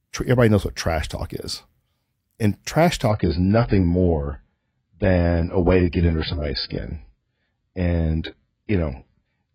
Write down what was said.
everybody knows what trash talk is, and trash talk is nothing more than a way to get under somebody's skin, and you know,